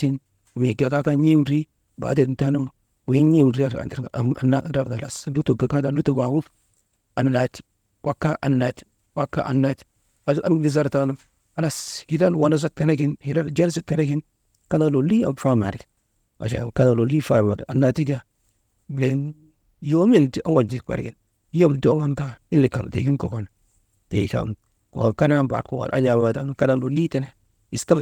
mii gagaatanu n̰en ndri baaden taanu weyin n̰em ndriyar tirka am anna andriyar arka lutok gagaataanu lutok waagu annaa ti, wak kaa annaa ti, wak kaa annna ti, halas andidiser taanu, halas hilal wanasak tenegin, hilal jalsak tenegin kanaa lolii am faham ari achan kanaa lolii fama ari achan fam ari annaa tika weyin yoomen ti oŋoji barik gin, yom ke oŋon tan ile kaŋ tiigi kokon tii kan waa kanaa mbar kuŋaal an̰aamaa tanu istafat